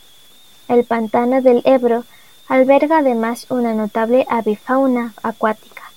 El pantano del Ebro alberga además una notable avifauna acuática.